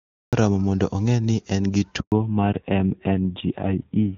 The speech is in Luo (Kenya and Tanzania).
Mano oromo mondo ong'e ni en gi tuwo mar MNGIE.